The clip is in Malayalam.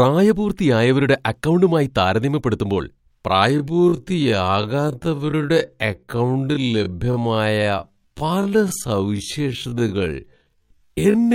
പ്രായപൂർത്തിയായവരുടെ അക്കൗണ്ടുമായി താരതമ്യപ്പെടുത്തുമ്പോൾ പ്രായപൂർത്തിയാകാത്തവരുടെ അക്കൗണ്ടിൽ ലഭ്യമായ പല സവിശേഷതകൾ എന്നെ